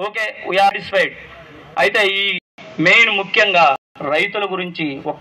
okay we are satisfied అయితే ఈ main ముఖ్యంగా రైతుల గురించి